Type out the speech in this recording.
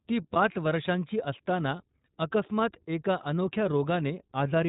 ती पाच वर्षांची असताना अकस्मात एका अनोख्या रोगाने आजारी